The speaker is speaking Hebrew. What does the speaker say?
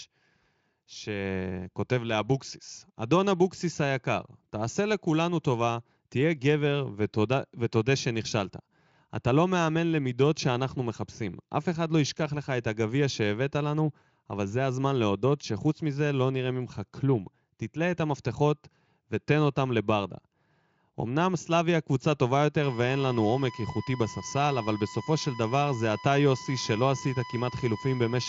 שכותב לאבוקסיס. אדון אבוקסיס היקר, תעשה לכולנו טובה, תהיה גבר ותודה, ותודה שנכשלת. אתה לא מאמן למידות שאנחנו מחפשים. אף אחד לא ישכח לך את הגביע שהבאת לנו, אבל זה הזמן להודות שחוץ מזה לא נראה ממך כלום. תתלה את המפתחות ותן אותם לברדה. אמנם סלאביה קבוצה טובה יותר ואין לנו עומק איכותי בספסל, אבל בסופו של דבר זה אתה, יוסי, שלא עשית כמעט חילופים במשך